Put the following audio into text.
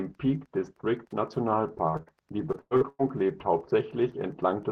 im Peak-District-Nationalpark, die Bevölkerung lebt hauptsächlich entlang des